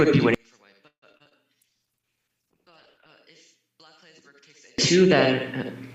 would be winning for white, but uh, but uh, if black plays rook takes a2, then uh,